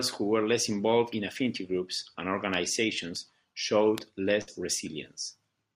who were less involved in affinity groups and organisations showed less resilience.